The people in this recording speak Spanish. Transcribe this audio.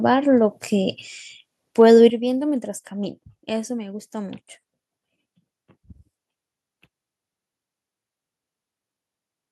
lo que puedo ir viendo mientras camino. Eso me gusta mucho.